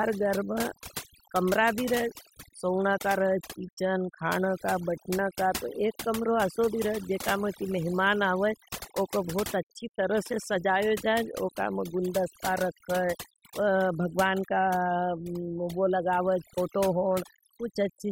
हर गर में कमरा भी रहा है, सोना का रहा है, कीचन, खाना का, बटना का तो एक कमरो असो भी रहा है। जेका में की मेहमान आओई, वोको बहुत अच्छी तरह से सजायो जाये वोका में गुलदस्ता रखे। भगवान का वो लगावज, फोटो होण, कुछ अच्छी